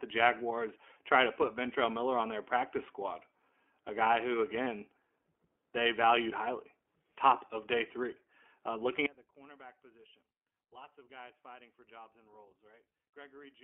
the Jaguars try to put Ventrell Miller on their practice squad, a guy who, again, they valued highly. Top of day three. Uh, looking